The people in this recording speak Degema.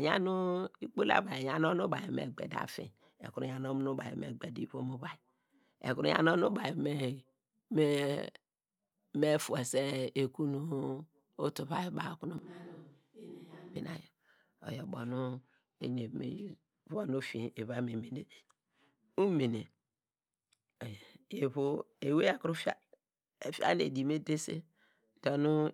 eyan nu, ikpol avia eyan onu eva me gbede afin, ekuru yan onu ban eva me gbede ivom uvai, ekuru yan onu baw eva me me fuese ekun utuovai baw okunu mina, nu eni eyan mina yor, oyor ubo nu eru evon ofinye eva me mene umene, ivu ekuru fian edi me dese dor nu